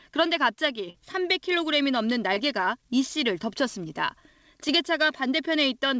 그런데 갑자기 300kg이 넘는 날개가 이 씨를 덮쳤습니다. 지게차가 반대편에 있던